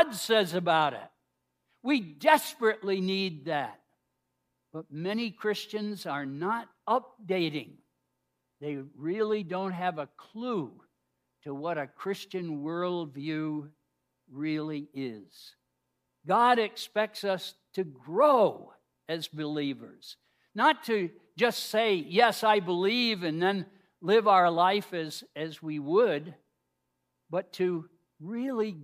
says about it. We desperately need that. But many Christians are not updating. They really don't have a clue to what a Christian worldview really is. God expects us to grow as believers, not to just say, Yes, I believe, and then live our life as, as we would, but to really